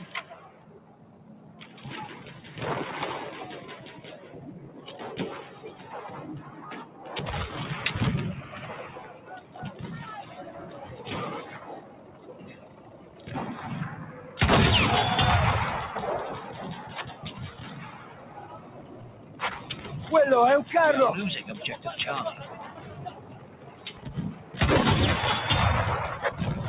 Carlo, è un carro! We're losing objective Charlie.